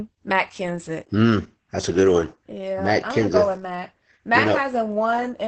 Matt Kenseth. Mm, that's a good one. Yeah. Matt I'm Kenseth. Go with Matt. Matt you know, hasn't won in